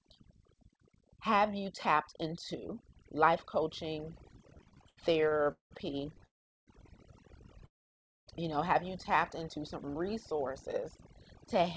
have you tapped into life coaching, therapy? You know, have you tapped into some resources to